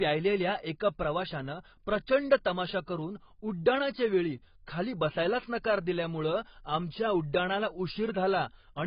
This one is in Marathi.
प्यायलेल्या एका प्रवाशानं प्रचंड तमाशा करून उड्डाणाच्या वेळी खाली बसायलाच नकार दिल्यामुळं आमच्या उड्डाणाला उशीर झाला आणि